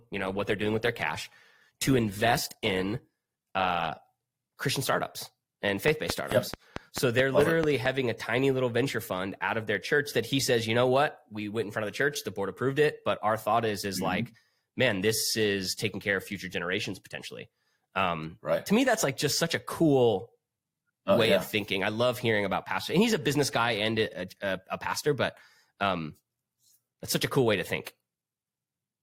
You know what they're doing with their cash to invest in uh, Christian startups and faith based startups. Yep. So they're Love literally it. having a tiny little venture fund out of their church that he says, you know what? We went in front of the church, the board approved it, but our thought is is mm-hmm. like, man, this is taking care of future generations potentially. Um, right. To me, that's like just such a cool uh, way yeah. of thinking. I love hearing about pastor, and he's a business guy and a, a, a pastor, but um, that's such a cool way to think.